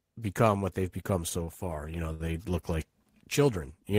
become what they've become so far. You know, they look like children, you